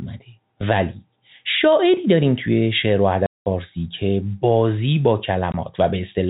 ولی شاعری داریم توی شعر و ادب فارسی که بازی با کلمات و به اصطلاح